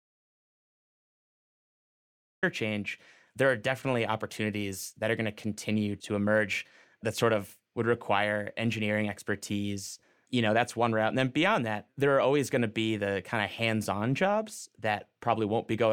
sort change, there are definitely opportunities that are going to continue to emerge that sort of would require engineering expertise. You know, that's one route. And then beyond that, there are always going to be the kind of hands on jobs that probably won't be going